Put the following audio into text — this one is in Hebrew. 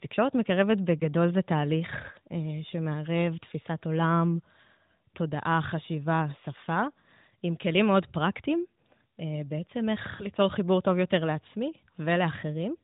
תקשורת מקרבת בגדול זה תהליך אה, שמערב תפיסת עולם, תודעה, חשיבה, שפה, עם כלים מאוד פרקטיים, אה, בעצם איך ליצור חיבור טוב יותר לעצמי ולאחרים,